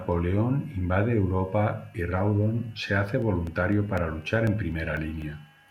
Napoleón invade Europa y Rawdon se hace voluntario para luchar en primera línea.